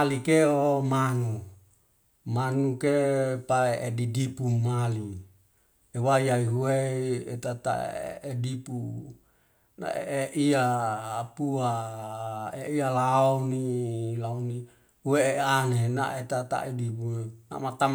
malikeo manu, manuk'e pae ededipu mali ewai aiyhuwe etata dipu nae iya apua eyalaoni launi we enane naetata dibue namata